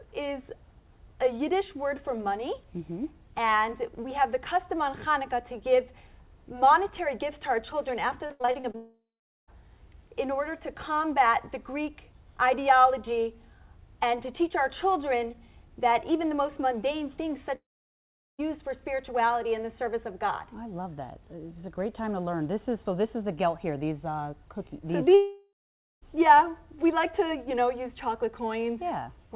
is a Yiddish word for money, mm -hmm. and we have the custom on Hanukkah to give monetary gifts to our children after the lighting of in order to combat the Greek ideology, and to teach our children that even the most mundane things such used for spirituality and the service of God. I love that. It's a great time to learn. This is so this is the gelt here, these uh cookies. These so these These, yeah. We like to, you know, use chocolate coins yeah.